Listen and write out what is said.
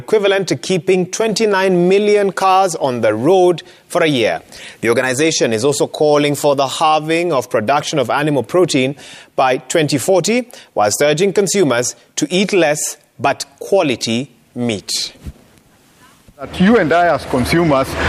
equivalent to keeping 29 million cars on the road for a year. The organization is also calling for the halving of production of animal protein by 2040, whilst urging consumers to eat less but quality meat. That you and I as consumers